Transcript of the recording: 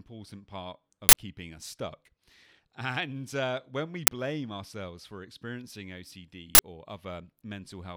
important part of keeping us stuck. And uh, when we blame ourselves for experiencing OCD or other mental health